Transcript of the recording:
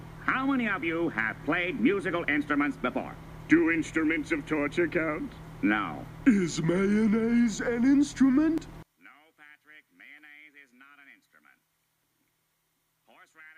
how many of you have played musical instruments before? Do instruments of torture count? No. Is mayonnaise an instrument? No, Patrick, mayonnaise is not an instrument. Horseradish